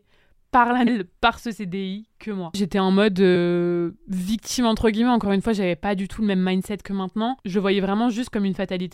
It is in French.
par la nouvelle, par ce CDI que moi. J'étais en mode euh, victime entre guillemets, encore une fois, j'avais pas du tout le même mindset que maintenant. Je voyais vraiment juste comme une fatalité